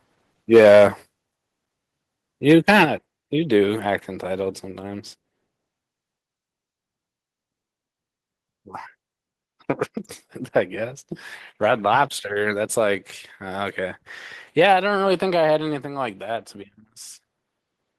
Yeah. You kind of you do act entitled sometimes. I guess. Red Lobster, that's like uh, okay. Yeah, I don't really think I had anything like that to be honest.